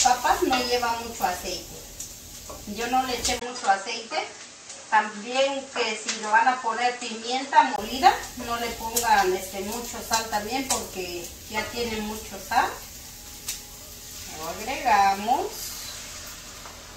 papas no llevan mucho aceite. Yo no le eché mucho aceite. También que si lo van a poner pimienta molida, no le ponga